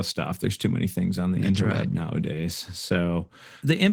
of stuff. There's too many things on the That's interweb right. nowadays. So the